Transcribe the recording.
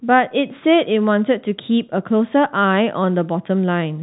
but it's said it wanted to keep a closer eye on the bottom line